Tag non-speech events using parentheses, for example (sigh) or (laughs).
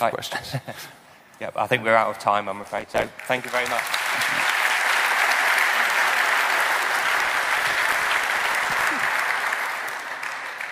for right. questions. (laughs) yeah, I think we're out of time, I'm afraid. So thank you very much.